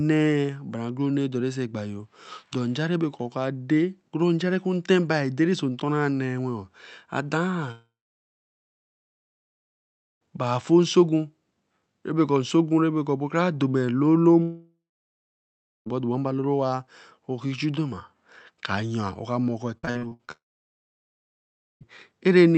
Ba fu nsogun chu doma, oka mor ekayo